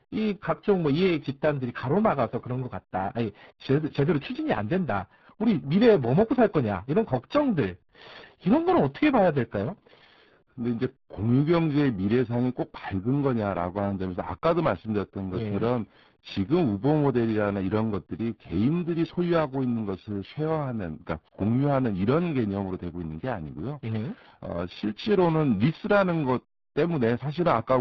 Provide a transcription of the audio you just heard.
이 각종 뭐 이해 집단들이 가로막아서 그런 것 같다. 아니, 제대로, 제대로 추진이 안 된다. 우리 미래에 뭐 먹고 살 거냐. 이런 걱정들. 이런 거는 어떻게 봐야 될까요? 근데 이제 공유경제의 미래상이 꼭 밝은 거냐라고 하는 점에서 아까도 말씀드렸던 예. 것처럼 예. 지금 우보 모델이라는 이런 것들이 개인들이 소유하고 있는 것을 쉐어하는 그러니까 공유하는 이런 개념으로 되고 있는 게 아니고요. 예. 어, 실제로는 리스라는 것 때문에 사실은 아까